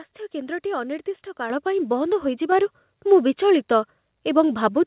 ସ୍ୱାସ୍ଥ୍ୟକେନ୍ଦ୍ରଟି ଅନିର୍ଦ୍ଦିଷ୍ଟ କାଳ ପାଇଁ ବନ୍ଦ ହୋଇଯିବାରୁ ମୁଁ ବିଚଳିତ, ଏବଂ ଭାବୁଛି